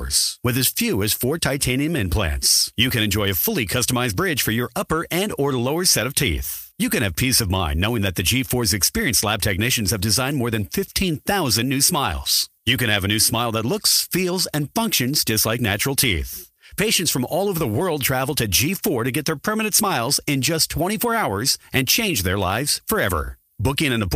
hours with as few as 4 titanium implants. You can enjoy a fully customized bridge for your upper and or lower set of teeth. You can have peace of mind knowing that the G4's experienced lab technicians have designed more than 15,000 new smiles. You can have a new smile that looks, feels, and functions just like natural teeth. Patients from all over the world travel to G4 to get their permanent smiles in just 24 hours and change their lives forever. Booking an